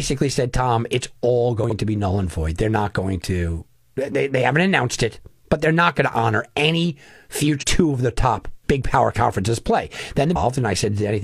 basically said, "Tom, it's all going to be null and void. They're not going to. They they haven't announced it, but they're not going to honor any futures two of the top big power conferences play. Then the involved, and I said, Did anything